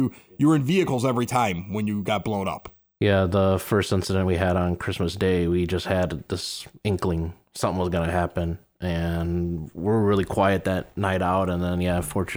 you were in vehicles every time when you got blown up yeah, the first incident we had on Christmas Day, we just had this inkling something was gonna happen, and we are really quiet that night out. And then, yeah, fortunately,